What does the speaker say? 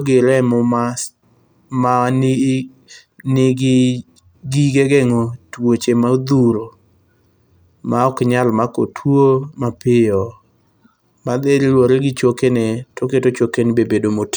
gi remo ma mai manigi gige geng'o tuoche modhuro, maok nyal mako tuo mapiyo, madhi luwore gichokene toketo chokene be bedo